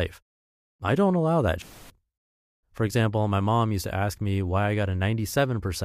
life. I don't allow that. For example, my mom used to ask me why I got a 97%